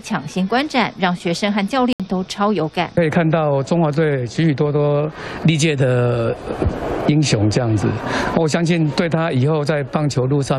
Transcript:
抢先观展，让学生和教练都超有感。可以看到中华队许许多多历届的英雄，这样子，我相信对他以后在棒球路上